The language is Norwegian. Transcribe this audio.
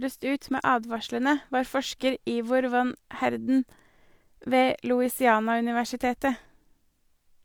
hardest ut med advarslene var forsker Ivor van Heerden ved Louisiana-universitetet.